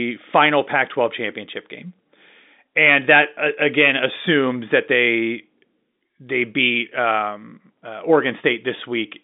final Pac-12 championship game and that uh, again assumes that they they beat um, uh, Oregon State this week